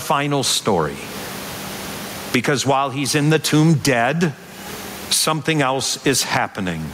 final story. Because while he's in the tomb dead, something else is happening.